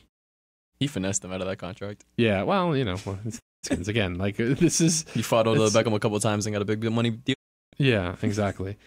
he finessed them out of that contract. Yeah, well, you know, it's Redskins again. Like this is you fought Odell Beckham a couple times and got a big money deal Yeah, exactly.